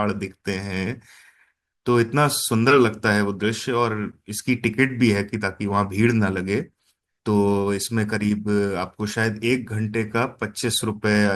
दिखते हैं तो इतना सुंदर लगता है वो दृश्य और इसकी टिकट भी है कि ताकि वहां भीड़ ना लगे तो इसमें करीब अ, आपको शायद एक घंटे का पच्चीस रुपए